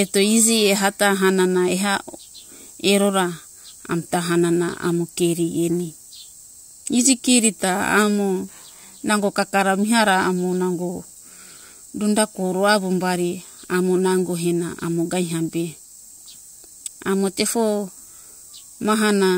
eto iji eha ta hanana eha erora ami ta hanana amo keri eni iji keri ta amo nango kakara nango dona koro avo umbari amo nango hena amo gaiha ena be amo tefo mahana